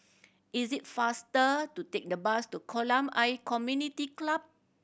is it faster to take the bus to Kolam Ayer Community Club